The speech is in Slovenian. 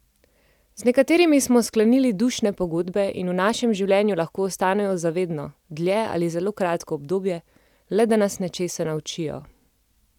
Z nekaterimi smo sklenili dušne pogodbe in v našem življenju lahko ostanejo za vedno, dlje ali zelo kratko obdobje, le da nas nečesa naučijo.